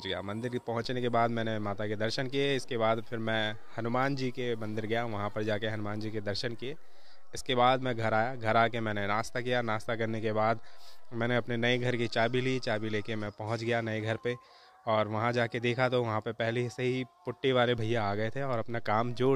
गया मंदिर पहुँचने के बाद मैंने माता के दर्शन किए इसके बाद फिर मैं हनुमान जी के मंदिर गया वहाँ पर जाके हनुमान जी के दर्शन किए इसके बाद मैं घर आया घर आके मैंने नाश्ता किया नाश्ता करने के बाद मैंने अपने नए घर की चाबी ली चाबी लेके मैं पहुंच गया नए घर पे और वहां जाके देखा तो वहां पे पहले से ही पुट्टी वाले भैया आ गए थे और अपना काम जोर